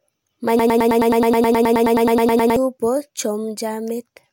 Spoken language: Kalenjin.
ma chu bo chomjamet